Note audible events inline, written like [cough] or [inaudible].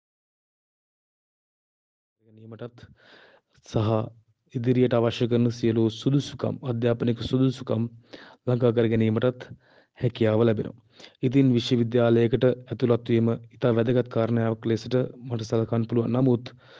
දැනුම [hesitation] කුසලතා ආකල්ප [hesitation] වර්ධනය කර ගැනීමටත් [hesitation] සහ ඉදිරියට අවශ්‍ය කරන [hesitation] සියලු සුදුසුකම් [hesitation] අධ්‍යාපනික සුසුසුකම් [hesitation] ළඟා කර ගැනීමටත් [hesitation] හැකියාව ලැබෙනවා. ඉතින් විශ්ව විද්‍යාලයකට ඇතුලත් [hesitation] වීම [hesitation] ඉතා වැදගත් කාරණයක් [hesitation] ලෙසට [hesitation] මට සලකන්න පුළුවන්. නමුත්